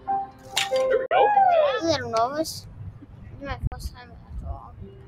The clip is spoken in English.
my first time at all.